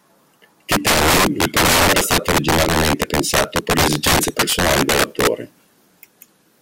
Titanium, il programma era stato originariamente pensato per le esigenze personali dell'autore.